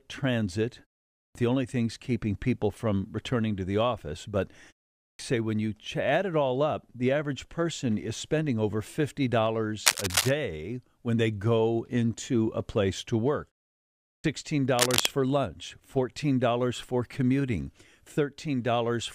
transit the only things keeping people from returning to the office, but say when you ch- add it all up, the average person is spending over $50 a day when they go into a place to work. $16 for lunch, $14 for commuting, $13